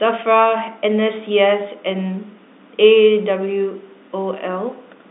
SAFRA N S C S and A W O L